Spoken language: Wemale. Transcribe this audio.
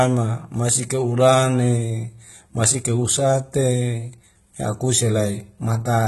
hama masike ulane masike usate me akuse elai mata'i